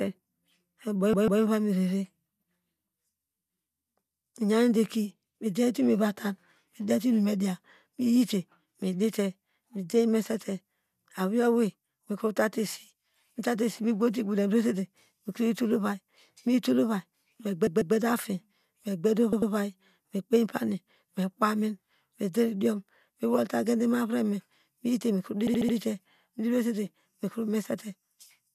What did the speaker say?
oyo obonu merere miyinde eki midiyete inum mivate midete inum mediya miyite midite midiom mesete awei ye owei mitate esimiyi gbete mikroyitol ovai miyitul ovai me gbede a fin my gbede ovai me kpeiye pani me kpai min meder idiom imo avreme mekromesete